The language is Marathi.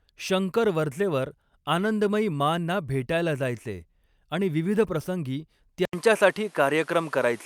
शंकर वरचेवर आनंदमयी माँना भेटायला जायचे आणि विविध प्रसंगी त्यांच्यासाठी कार्यक्रम करायचे.